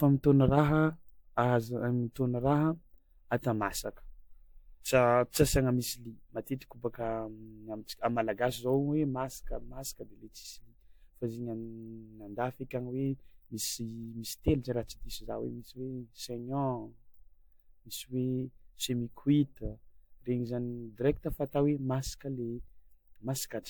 mitôna raha aza n- mitôna raha ata masaka tsy a- tsy asiagna misy lia, matetiky boaka amin- amintsika am'malagasy zao hoe masaka masaka de tsisy lia fa izy igny an- an-dafy akagny hoe misy misy telo zay raha tsy diso za hoe misy hoe saignant, misy hoe semi-cuite regny zany direkta fatao hoe masaka le masaka